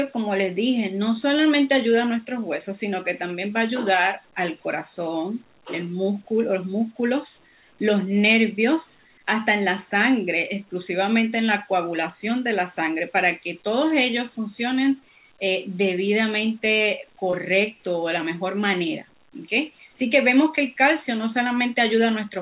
como les dije, no solamente ayuda a nuestros huesos, sino que también va a ayudar al corazón, el músculo, los músculos, los nervios, hasta en la sangre, exclusivamente en la coagulación de la sangre, para que todos ellos funcionen eh, debidamente correcto o de la mejor manera. Así que vemos que el calcio no solamente ayuda a nuestros